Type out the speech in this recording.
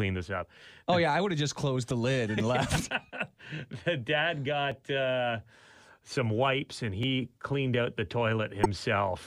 clean this up. Oh yeah, I would have just closed the lid and left. the dad got. Uh, some wipes and he cleaned out the toilet himself